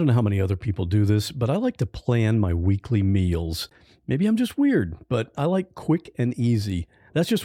don't know how many other people do this, but I like to plan my weekly meals. Maybe I'm just weird, but I like quick and easy. That's just